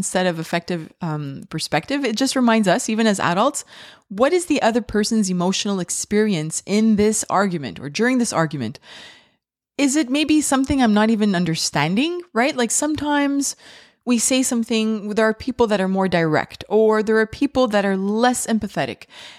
instead of affective um, perspective it just reminds us even as adults what is the other person's emotional experience in this argument or during this argument is it maybe something i'm not even understanding right like sometimes we say something there are people that are more direct or there are people that are less empathetic